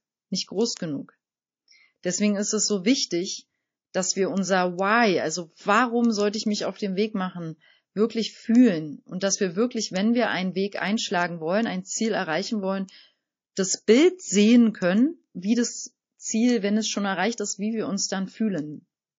nicht groß genug. Deswegen ist es so wichtig, dass wir unser Why, also warum sollte ich mich auf den Weg machen, wirklich fühlen und dass wir wirklich, wenn wir einen Weg einschlagen wollen, ein Ziel erreichen wollen, das Bild sehen können, wie das Ziel, wenn es schon erreicht ist, wie wir uns dann fühlen.